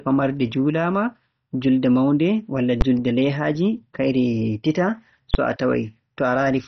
pamarde juulaama, juulde mawnde walla juulde leyhaaji kayre titaa. To a taway - to a raari